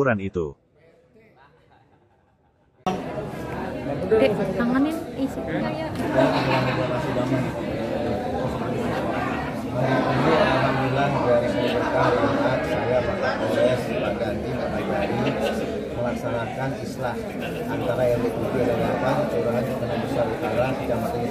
itu. Dek, tanganin isi. Alhamdulillah dari saya iya. melaksanakan islah antara yang 7 dan delapan Kelurahan Kota Besar Utara Kecamatan